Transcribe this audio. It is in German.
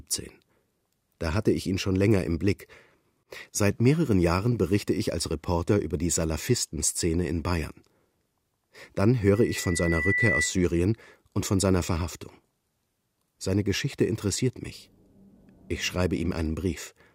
Da hatte ich ihn schon länger im Blick. Seit mehreren Jahren berichte ich als Reporter über die Salafistenszene in Bayern. Dann höre ich von seiner Rückkehr aus Syrien und von seiner Verhaftung. Seine Geschichte interessiert mich. Ich schreibe ihm einen Brief.